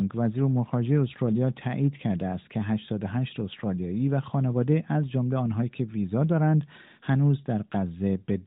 وزیر امور خارجه استرالیا تایید کرده است که 88 استرالیایی و خانواده از جمله آنهایی که ویزا دارند هنوز در غزه به